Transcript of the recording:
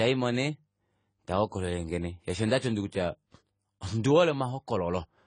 yeetaimo nee tahokololelenge nee shaashi ngaho onduudite kutya ondihole omahokololo